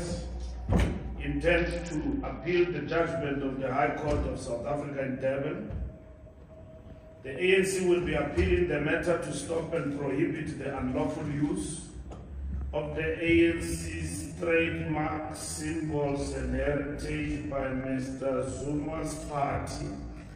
intends to appeal the judgment of the High Court of South Africa in Durban. The ANC will be appealing the matter to stop and prohibit the unlawful use of the ANC's trademark symbols and heritage by Mr. Zuma's party,